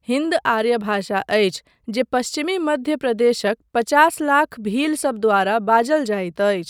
हिन्द आर्य भाषा अछि जे पश्चिमी मध्य प्रदेशक पचास लाख भीलसब द्वारा बाजल जाइत अछि।